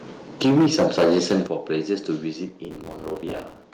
Give Me Some suggestions For Places to visit in Monrovia